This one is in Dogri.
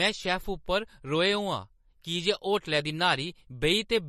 में शैफ्फ पर रोहें होआ की जे होटलै दी न्हारी बेही ते